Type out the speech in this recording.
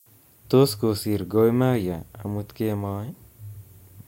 Tos kosir Gor Mahia amut kemoi